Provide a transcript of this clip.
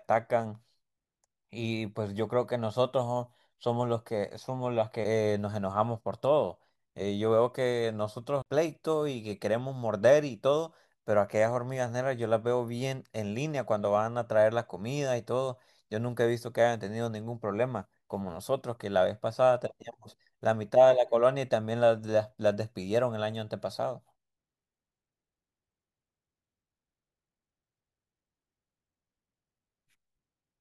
atacan. Y pues yo creo que nosotros so- somos los que somos los que eh, nos enojamos por todo. Eh, yo veo que nosotros pleito y que queremos morder y todo, pero aquellas hormigas negras yo las veo bien en línea cuando van a traer la comida y todo. Yo nunca he visto que hayan tenido ningún problema, como nosotros, que la vez pasada teníamos la mitad de la colonia y también las, las las despidieron el año antepasado.